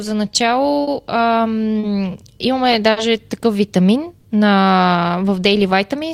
за начало а, имаме даже такъв витамин на, в Daily Vitamins